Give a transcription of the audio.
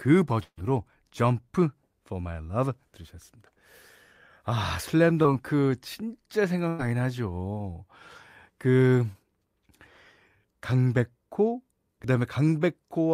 그 버전으로 Jump for My Love 들으셨습니다. 아, 슬램덩크 진짜 생각 많이 나죠. 그 강백호 그다음에 강백호와